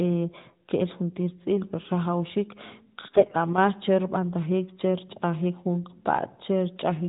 keer jun tiir tziil rajawxiik che qaketamaaj cher b'antajiik cher tz'ajiik jun ka pa'at cher chajiik